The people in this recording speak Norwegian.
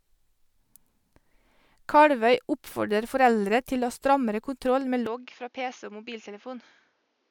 Kalvøy oppfordrer foreldre til å ha strammere kontroll med logg fra pc og mobiltelefon.